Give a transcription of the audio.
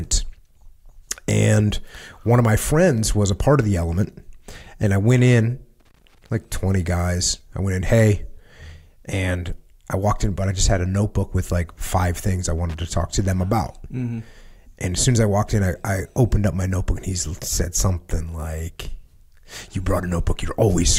and one of my friends was a part of the element, and I went in, like 20 guys. I went in, hey, and I walked in, but I just had a notebook with like five things I wanted to talk to them about. Mm -hmm. And as soon as I walked in, I, I opened up my notebook and he said something like, You brought a notebook, you're always